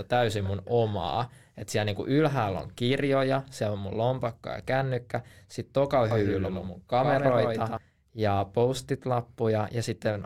täysin mun omaa. Että siellä niinku ylhäällä on kirjoja, se on mun lompakka ja kännykkä, sitten tokahyllyllä on mun kameroita ja postit lappuja ja sitten